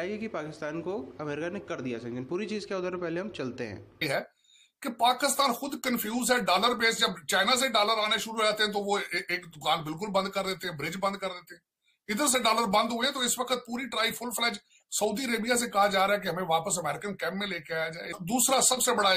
आएगी कि पाकिस्तान को अमेरिका ने कर दिया सेंगे पूरी चीज़ के उधर पहले हम चलते हैं कि पाकिस्तान खुद कंफ्यूज है डॉलर बेस जब चाइना से डॉलर आने शुरू हो जाते हैं तो वो ए, एक दुकान बिल्कुल बंद कर देते हैं ब्रिज बंद कर देते हैं इधर से डॉलर बंद हुए तो इस वक्त पूरी try full fledged Saudi Arabia से कहा जा रहा है कि हमें वापस अमेरिकन कैंप में लेके आया जाए दूसरा सबसे बड़ा